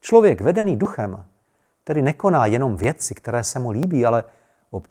Člověk vedený duchem tedy nekoná jenom věci, které se mu líbí, ale občas